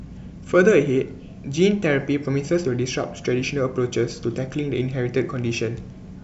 further ahead gene therapy promises to disrupt traditional approaches to tackling the inherited condition